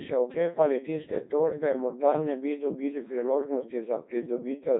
se oklepali tiste tožbe, morda ne bi dobili priložnosti za pridobitev